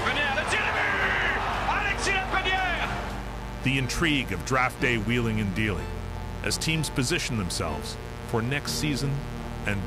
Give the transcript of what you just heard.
The intrigue of draft day wheeling and dealing as teams position themselves for next season and